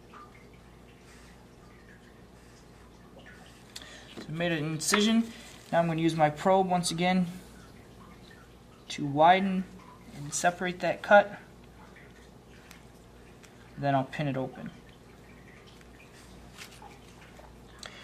made an incision. Now I'm going to use my probe once again to widen and separate that cut. Then I'll pin it open.